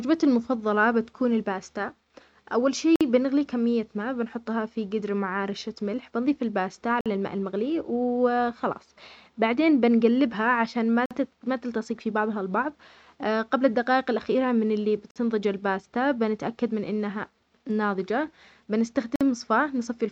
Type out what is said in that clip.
وجبتي المفضله بتكون الباستا اول شي بنغلي كمية ماء بنحطها في قدر مع رشة ملح بنضيف الباستا على الماء المغلي وخلاص بعدين بنقلبها عشان ما تلت- تلتصق في بعضها البعض قبل الدقايق الاخيرة من اللي بتنضج الباستا بنتأكد من انها ناضجة بنستخدم مصفاة نصفي